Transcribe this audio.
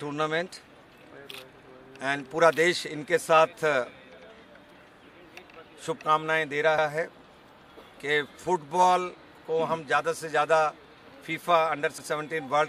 tournament and पूरा देश इनके साथ शुभकामनाएं दे रहा है कि फुटबॉल को हम ज़्यादा से ज़्यादा फीफा अंडर 17 वर्ल्ड